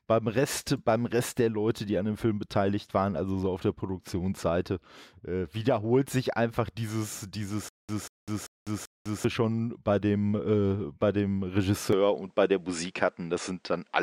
beim Rest, beim Rest der Leute, die an dem Film beteiligt waren, also so auf der Produktionsseite, äh, wiederholt sich einfach dieses, dieses wir schon bei dem, äh, bei dem Regisseur und bei der Musik hatten. Das sind dann